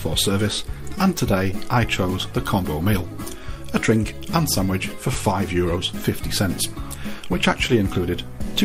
for service, and today I chose the combo meal a drink and sandwich for €5.50, which actually included two